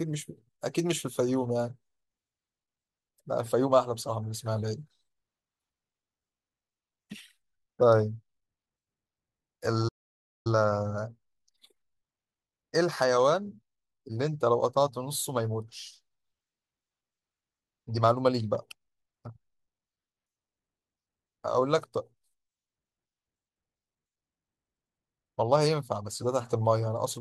مش اكيد مش في الفيوم يعني لا الفيوم احلى بصراحة من الاسماعيلية طيب ال- ايه الحيوان اللي انت لو قطعت نصه ما يموتش دي معلومة ليك بقى اقول لك طب والله ينفع بس ده تحت المية انا اقصد